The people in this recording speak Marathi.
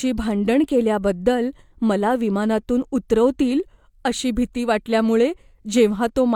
भांडण केल्याबद्दल मला विमानातून उतरवतील अशी भीती वाटल्यामुळे जेव्हा तो